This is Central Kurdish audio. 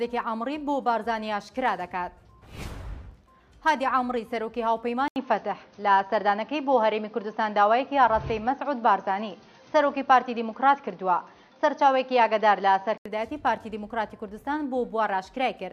ئامری بۆ بارزانانی ئاشکرا دەکات. هادی عامڕی سەرۆکی هاوپەیمانی فەتح لە سەردانەکەی بۆ هەرێمی کوردستان داوایەکی ئاڕاستەی مەسعود بارزانانی سەرۆکی پارتی دیموکرات کردووە. سەرچاوێکی ئاگدار لە سەرکردایەتی پارتی دیموکراتی کوردستان بۆ بووە ڕاشکرای کرد.